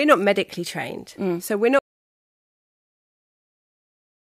not medically trained. Mm. So we're not